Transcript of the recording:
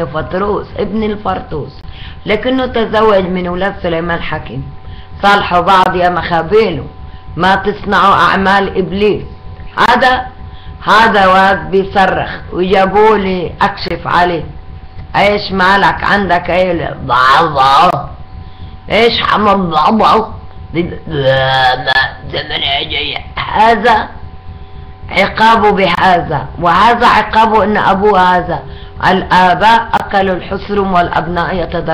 فطروس ابن الفرطوس لكنه تزوج من ولاد سليمان حكيم صالحوا بعض يا مخابيله ما تصنعوا أعمال إبليس هذا هذا واد بيصرخ وجابوا لي أكشف عليه ايش مالك عندك اي ضعضع ايش حمل جاي هذا عقابه بهذا وهذا عقابه ان ابوه هذا الاباء اكلوا الحسرم والابناء